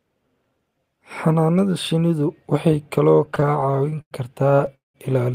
Xannaanada shinnidu waxay kaloo kaa caawin kartaa